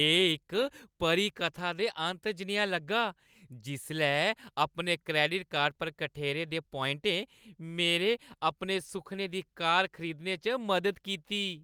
एह् इक परी-कथा दे अंत जनेहा लग्गा जिसलै अपने क्रैडिट कार्ड पर कठेरे दे पोआइंटें मेरे अपने सुखनें दी कार खरीदने च मदद कीती।